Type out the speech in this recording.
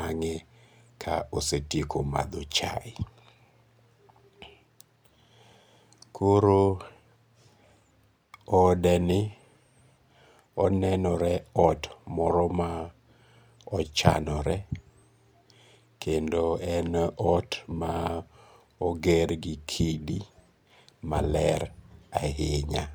bange' ka osetieko matho chaye, koro odeni onenore ot moro ma ochanore, kendo en ot ma ogergi kidi maler ahinya,